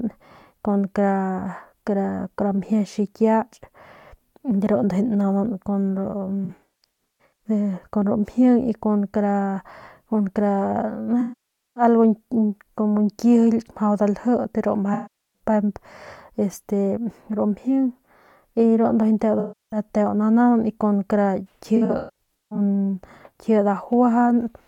kun kun kara mjie xikiach de ru njuy nanaunan kun ru mjing kun kara kun kara nep algo como ñkijily mjau daljit de ru meje dapemp este ru mjing ru njuy nteu dateu nanaunan y kun kara kji dajuajan